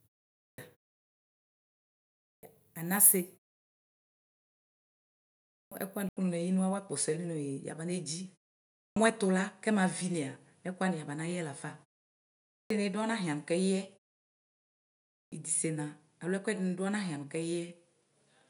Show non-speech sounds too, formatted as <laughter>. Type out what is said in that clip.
<hesitation> anase ɛkʋ wani kʋ neyi nʋ awʋ akposoeli nʋ yabane dzi amʋɛtʋla kɛma vinea mɛ ɛkʋ wani yabanayɛ lafa ɛkʋɛdini dʋ anahia nʋ kɛyɛ idisena alo ɛkʋɛdini dʋ anahia nʋ kɛyɛ